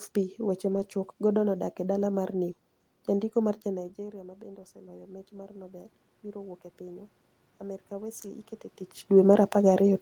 Weche machuok, Gordoni odak e dala mar ni ew janidiko ma ja niigeria ma benide oseloyo mich mar nobel, biro wuok e piniywa Amerka Wesly iketo e tich dwe mar apar gi ariyo